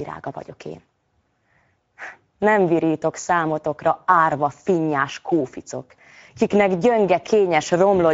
vadvirága vagyok én. Nem virítok számotokra árva finnyás kóficok, kiknek gyönge kényes romlott